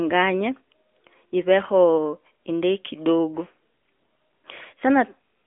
kachanganye, ivekhooo indayi kidogo, sa sa-